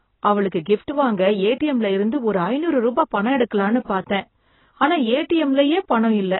அவளுக்கு கிஃப்ட் வாங்க ஏடிஎம்ல இருந்து ஒரு ஐநூறு ரூபா பணம் எடுக்கலாம்னு பாத்தேன், ஆனா ஏடிஎம்லயே பணம் இல்ல.